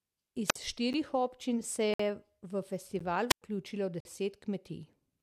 Iz štirih občin se je v festival vključilo deset kmetij.